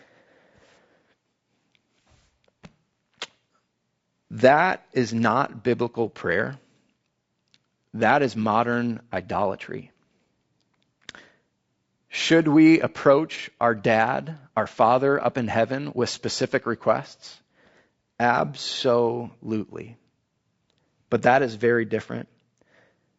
That is not biblical prayer. That is modern idolatry. Should we approach our dad, our father up in heaven, with specific requests? Absolutely. But that is very different.